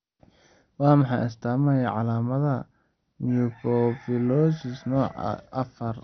Waa maxay astaamaha iyo calaamadaha Mucopolysaccharidosis nooca IV?